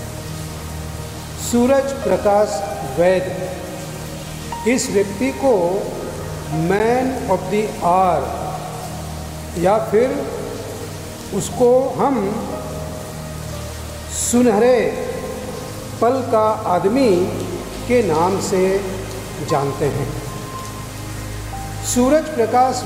सूरज प्रकाश वैद इस व्यक्ति को मैन ऑफ द आर या फिर उसको हम सुनहरे पल का आदमी के नाम से जानते हैं सूरज प्रकाश